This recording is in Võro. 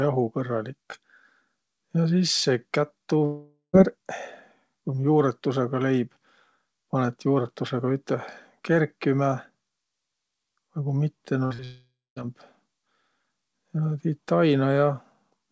kõrralik ja sis sekät tuu ärq. Ku um juurõtusõga leib, panõt juurõtusõga üteh kerkümä, a ku mitte, no sis lihtsämb. Ja tiit taina ja